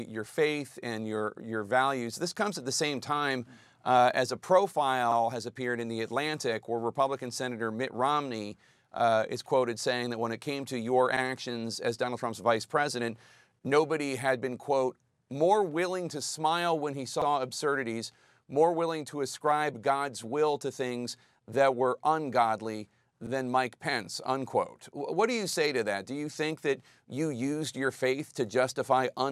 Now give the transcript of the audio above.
your faith and your, your values. This comes at the same time uh, as a profile has appeared in The Atlantic, where Republican Senator Mitt Romney uh, is quoted saying that when it came to your actions as Donald Trump's vice president, nobody had been, quote, more willing to smile when he saw absurdities, more willing to ascribe God's will to things that were ungodly than Mike Pence, unquote. What do you say to that? Do you think that you used your faith to justify